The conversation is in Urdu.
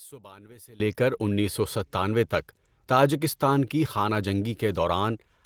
سو بانوے سے لے کر انیس سو ستانوے تک تاجکستان کی خانہ جنگی کے دوران